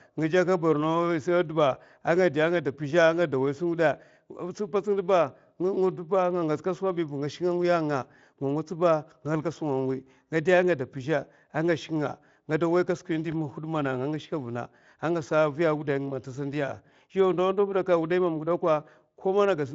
nga jakad borno a dibba a nga da nga de pizha pats ngidba nga dauba nga, ngats kad skwabiba nga shik nga shik nga, ngada nga du pizha a nga shik nga, nga da nga de waika skwi indi mana had nga nga, ngasab viya’a, a wudahi atasa ndiya’a yaw ndawa ndawa wudai mamga dakwa ko mana gas